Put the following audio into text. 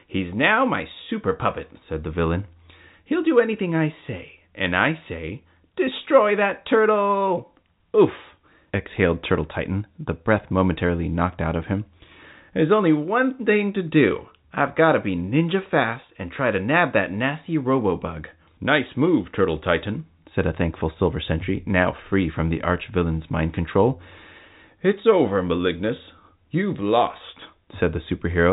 He's now my super puppet, said the villain. He'll do anything I say. And I say, Destroy that turtle! Oof! exhaled Turtle Titan, the breath momentarily knocked out of him. There's only one thing to do. I've got to be ninja fast and try to nab that nasty Robo Bug. Nice move, Turtle Titan, said a thankful Silver Sentry, now free from the arch villain's mind control. It's over, Malignus. You've lost, said the superhero